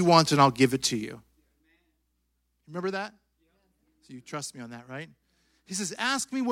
want and I'll give it to you. Remember that? So you trust me on that, right? He says, Ask me